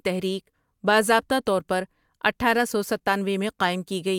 تحریک باضابطہ طور پر اٹھارہ سو ستانوے میں قائم کی گئی